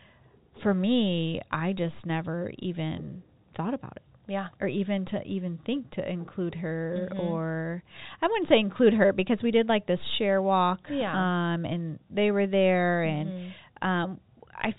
for me, I just never even thought about it. Yeah. Or even to even think to include her mm-hmm. or I wouldn't say include her because we did like this share walk. Yeah. Um, and they were there and mm-hmm. um, I